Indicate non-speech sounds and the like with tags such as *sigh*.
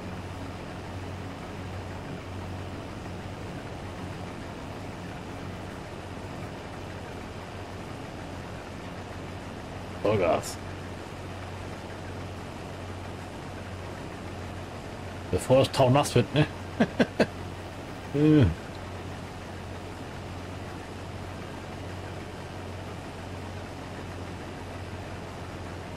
Vollgas. Bevor es taunass wird, ne? *laughs* Äh.